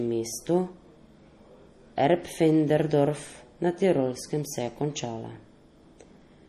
mestu Erpfendorf na Tirolskem se je končala.